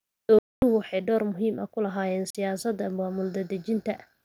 Dawladuhu waxay door muhiim ah ku lahaayeen siyaasadda maamul-daadejinta.